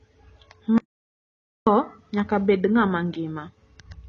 tho nyaka bed nga ma ngima